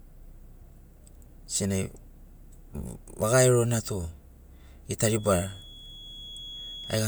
senagi vaga aerona tu gita ribara aiga